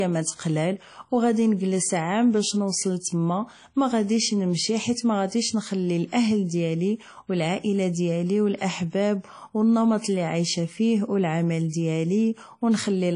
يامات قلال و غادي نكلس عام باش نوصل لتما ماغاديش نمشي حيت مغاديش نخلي الاهل ديالي و العائلة و الاحباب و النمط اللي عايشة فيه و العمل ديالي و نخلي